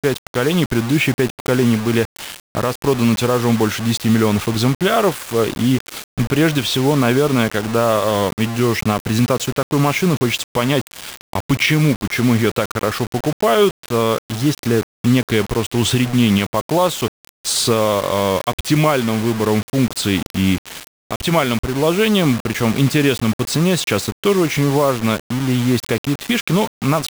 пять поколений, предыдущие пять поколений были распроданы тиражом больше 10 миллионов экземпляров. И прежде всего, наверное, когда идешь на презентацию такой машины, хочется понять, а почему, почему ее так хорошо покупают, есть ли некое просто усреднение по классу с оптимальным выбором функций и оптимальным предложением, причем интересным по цене, сейчас это тоже очень важно, или есть какие-то фишки. Но ну, надо